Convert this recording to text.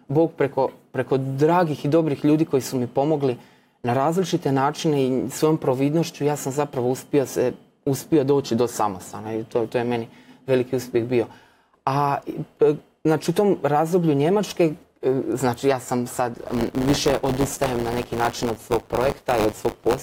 Bog preko, preko dragih i dobrih ljudi koji su mi pomogli na različite načine i svojom providnošću ja sam zapravo uspio se uspio doći do samostana i to, to je meni veliki uspjeh bio. A e, znači u tom razdoblju Njemačke, e, znači ja sam sad više odustajem na neki način od svog projekta i od svog